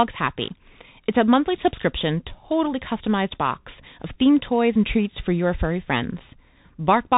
happy. It's a monthly subscription, totally customized box of themed toys and treats for your furry friends. BarkBox